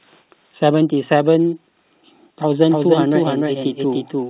seventy seven thousand two hundred and eighty two